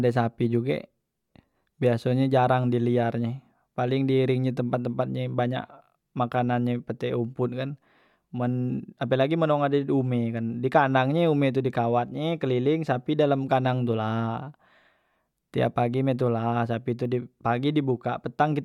ade sapi juge biasonye jarang di liar nye paling di iring nye tempat- tempat yang banyak makanan nye petik hompot tu kan men apelagi men wong ade di humehe kan di kendang nye di kawat nye keliling sapi dalam kandang tu la, tiap pagi mak itu la sapi tu pagi di buka petang kite